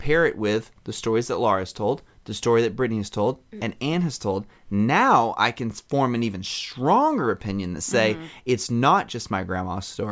pair it with the stories that has told the story that Brittany has told mm. and Anne has told, now I can form an even stronger opinion that say mm-hmm. it's not just my grandma's story.